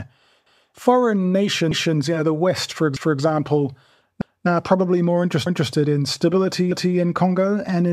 Foreign nations, you know, the West, for example, are probably more interested in stability in Congo and